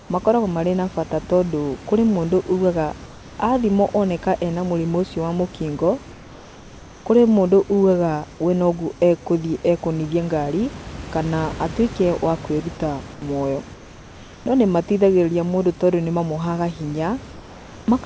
makoragwo marĩ na bata tondũ kũrĩ mũndũ augaga athimwo oneka ena mũrimũ ũcio wa mũkingo kũrĩ mũndũ ugaga we nogũthiĩ ekũthiĩ egũthithie ngari kana tuĩke wa kwĩruta moyo. Nonĩmateithagĩrĩria mũndũ tondũ nĩmamũheaga hinya